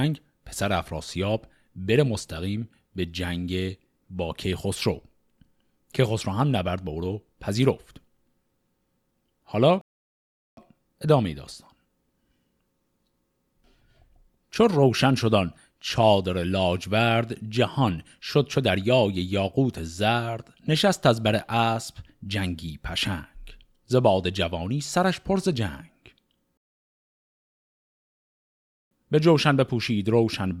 پسر افراسیاب بره مستقیم به جنگ با کیخسرو که خسرو هم نبرد با او رو پذیرفت حالا ادامه داستان چون روشن شدن چادر لاجورد جهان شد چو دریای یاقوت زرد نشست از بر اسب جنگی پشنگ زباد جوانی سرش پرز جنگ به جوشن بپوشید روشن